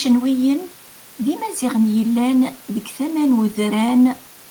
Icenwiyen d Imaziɣen yellan deg tama n udran